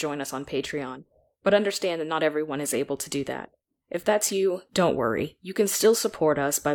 join us on Patreon, but understand that not everyone is able to do that. If that's you, don't worry. You can still support us by